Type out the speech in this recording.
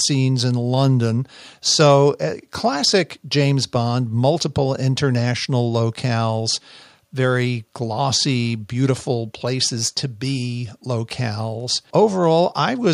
scenes in London. So uh, classic James Bond, multiple international locales very glossy, beautiful places to be locales. Overall, I was